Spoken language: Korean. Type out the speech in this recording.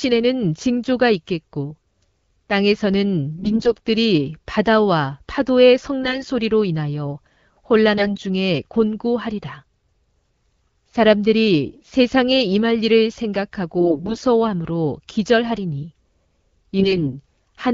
성신에는 징조가 있겠고 땅에서는 민족들이 바다와 파도의 성난 소리로 인하여 혼란한 중에 곤고하리라. 사람들이 세상에 임할 일을 생각하고 무서워함으로 기절하리니 이는